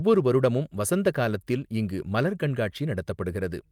ஒவ்வொரு வருடமும் வசந்த காலத்தில் இங்கு மலர் கண்காட்சி நடத்தப்படுகிறது.